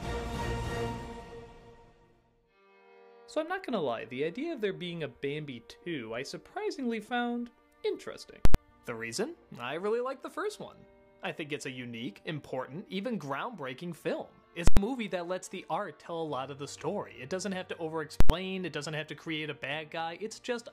So I'm not gonna lie, the idea of there being a Bambi 2 I surprisingly found interesting. The reason? I really like the first one. I think it's a unique, important, even groundbreaking film. It's movie that lets the art tell a lot of the story. It doesn't have to over explain, it doesn't have to create a bad guy, it's just